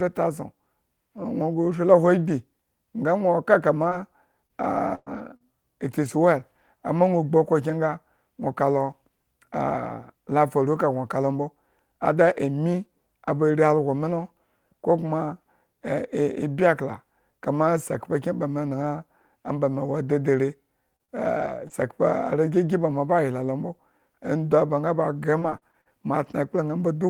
thounsand, nwo gre yi. lo hwo agbi. Nga nwo ka kama it is well, amma nwo nwo gbu okhro kyen nga nwo ka lo la faru aka gno ka lo mbo, either ami, aba ri algo mi lo ko kuma ibyi akla kamma sekhpa kyen ba me ñan omba me wo adedere, sekhpa ra gi gi ba mo ba yla lo mbo, andu ba nga ba grema, mo tañ ekplo ñaa mbo